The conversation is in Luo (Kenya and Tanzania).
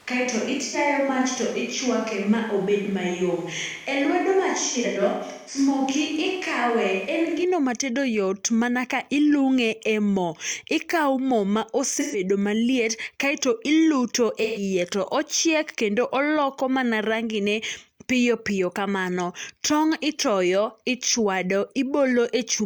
kaito itiayo mach to ichuake maobed mayom. E lwedo machielo, smokie ikawe, en gino matedo yot mana ka ilung'e e mo, ikao mo maosebedo maliet, kaito iluto eiye to ochiek, kendo oloko mana rangine piyo piyo kamano. Tong' itoyo ichuado, ibolo e